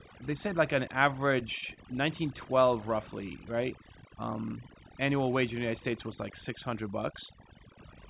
they said like an average 1912 roughly, right? Um, annual wage in the United States was like 600 bucks